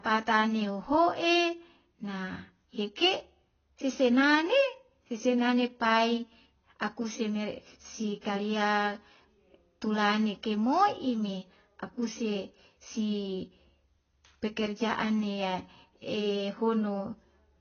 Pendapatan ne hoho'e na heke' sesenane sesenane pai akuse mele sikali a tulane ke mo'ime akuse sie pekerjaan ni e e hono